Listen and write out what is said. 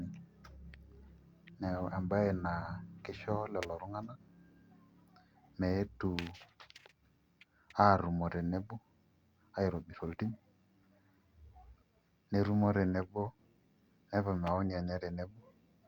neeku embaye naa kisho lelo tung'anak meetu aatumo tenebo aitobirr oltim netumo tenebo nepik maoni tenebo